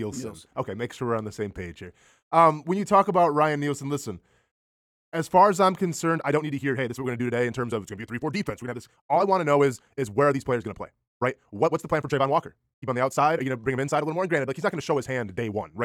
Nielsen. Nielsen. Okay, make sure we're on the same page here. Um, when you talk about Ryan Nielsen, listen as far as I'm concerned, I don't need to hear, hey, this is what we're going to do today in terms of it's going to be a 3 4 defense. We're going to have this. All I want to know is, is where are these players going to play, right? What, what's the plan for Trayvon Walker? Keep on the outside? Are you going to bring him inside a little more? And granted, like he's not going to show his hand day one, right?